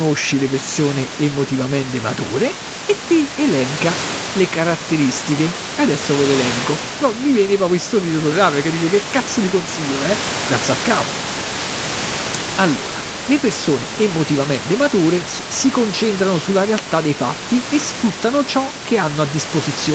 riconosci le persone emotivamente mature e ti elenca le caratteristiche adesso ve le leggo. Però mi viene proprio il sorriso sulle labbra che dice che cazzo di consiglio, eh? Grazie al cavolo. Allora, le persone emotivamente mature si concentrano sulla realtà dei fatti e sfruttano ciò che hanno a disposizione.